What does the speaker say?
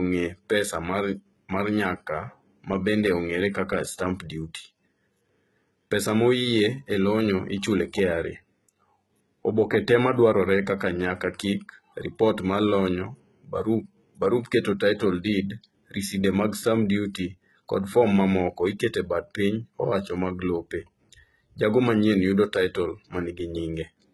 ong'e pesa mar nyaka ma bende ong'ere kaka stamp duty. Pesa moyie e lonyo ichule KRA. Oboke te madwarore nyaka kik, ripot mar lonyo, barup barup keto title deed, riside mag stamp duty kod fom mamoko iketo e bath piny owacho mag lope. Jago manyien yudo taitol ma nigi nyinge.